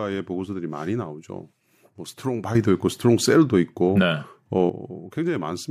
보고서들이 많이 나오죠. 뭐 스트롱 바이도 있고 스트롱 셀도 있고 네. 어, 굉장히 많습니다.